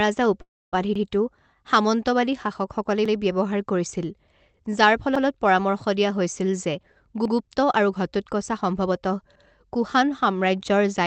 মহাৰাজা উপাধিটো সামন্তবাদী শাসকসকলে ব্যৱহাৰ কৰিছিল, যাৰ ফলত পৰামৰ্শ দিয়া হৈছিল যে গুপ্ত আৰু ঘটোটকচা সম্ভৱতঃ কুশান সাম্ৰাজ্যৰ